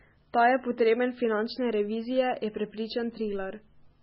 Ta je potreben finančne revizije, je prepričan Trilar.